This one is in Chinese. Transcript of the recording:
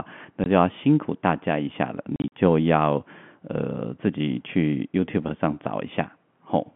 那就要辛苦大家一下了，你就要呃自己去 YouTube 上找一下。哦，